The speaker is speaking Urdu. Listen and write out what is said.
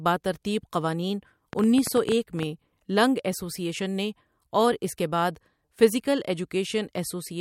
باترتیب قوانین انیس سو ایک میں لنگ ایسوسی ایشن نے اور اس کے بعد فزیکل ایجوکیشن ایسوسی